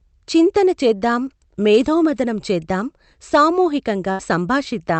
చింతన చేద్దాం, మేథోమథనం చేద్దాం, సామూహికంగా సంభాషిద్దాం.